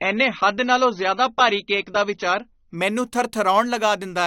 ਇੰਨੇ ਹੱਦ ਨਾਲੋਂ ਜ਼ਿਆਦਾ ਭਾਰੀ ਕੇਕ ਦਾ ਵਿਚਾਰ ਮੈਨੂੰ ਥਰਥਰਾਉਣ ਲਗਾ ਦਿੰਦਾ